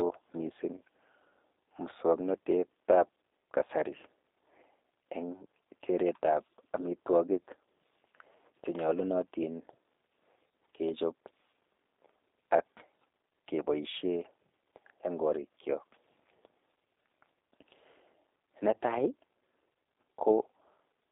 mising' muswang'natetab kasari eng' keretab amitwokik chenyalunatin kechop ak keboishe eng' korikcho netai ko